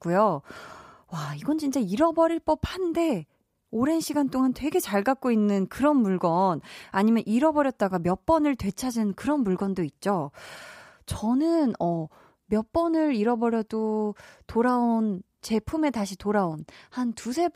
있고요. 와, 이건 진짜 잃어버릴 법한데 오랜 시간 동안 되게 잘 갖고 있는 그런 물건 아니면 잃어버렸다가 몇 번을 되찾은 그런 물건도 있죠. 저는 어몇 번을 잃어버려도 돌아온 제품에 다시 돌아온 한 두세